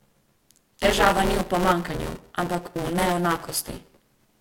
Težava ni v pomanjkanju, ampak v neenakosti!